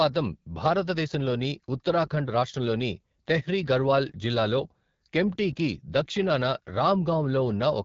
జలపాతం భారతదేశంలోని ఉత్తరాఖండ్ రాష్ట్రంలోని తెహ్రీ గర్హ్వాల్ జిల్లాలో కెంప్టీకి దక్షిణాన రామ్ గాంవ్ లో ఉన్న